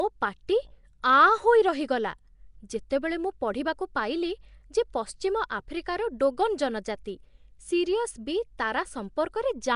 ପାଟି ଆଁ ହୋଇ ରହିଗଲା, ଯେତେବେଳେ ମୁଁ ପଢ଼ିବାକୁ ପାଇଲି ଯେ ପଶ୍ଚିମ ଆଫ୍ରିକାର ଡୋଗନ୍ ଜନଜାତି 'ସିରିୟସ୍ ବି' ତାରା ସମ୍ପର୍କରେ